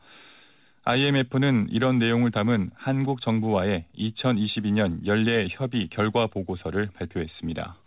IMF는 이런 내용을 담은 한국 정부와의 2022년 연례 협의 결과 보고서를 발표했습니다.